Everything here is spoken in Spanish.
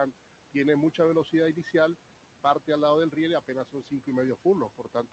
Grant, tiene mucha velocidad inicial, parte al lado del riel y apenas son cinco y medio furlongs. Por tanto,